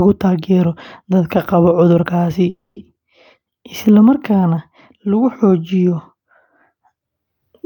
lagu taageerayo dadka qaba HIV-ga, isla markaana lagu xoojiyo